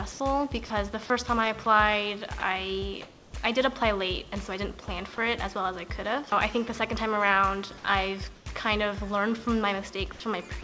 stressful because the first time I applied, I I did apply late and so I didn't plan for it as well as I could have. So I think the second time around, I've kind of learned from my mistakes from my